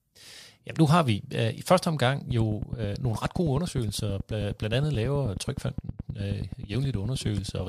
Jamen, nu har vi øh, i første omgang jo øh, nogle ret gode undersøgelser. Bl- blandt andet laver Trygfonden øh, jævnligt undersøgelser, og